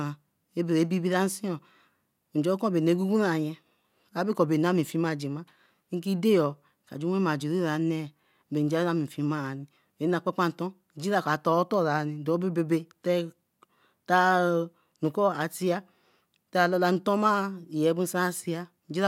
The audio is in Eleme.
bababibira nsen. Nja okun bai anu ragugurayen abe kor ba na majima ki deyo ajuri bae nja ami fimi. Nka pakpanton njira ka ton otor raye babe tein anukwu a tear tar atala ntoma yebosansia nja